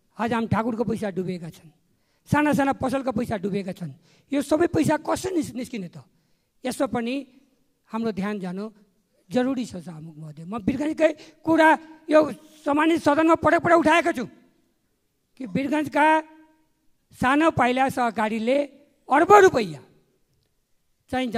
आज हजाम ठाकुरको पैसा डुबेका छन् साना साना पसलको पैसा डुबेका छन् यो सबै पैसा कसरी निस् निस्किने त यसो पनि हाम्रो ध्यान जानु जरुरी छ सामुख महोदय म बिरगञ्जकै कुरा यो सामान्य सदनमा पटक पटक उठाएको छु कि बिरगन्जका सानो पाइला सहकारीले अर्ब रुपैयाँ चाहिँ